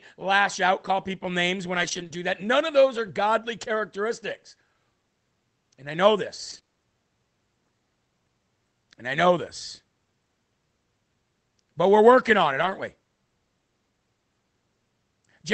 lash out, call people names when I shouldn't do that. None of those are godly characteristics. And I know this and I know this. But we're working on it, aren't we?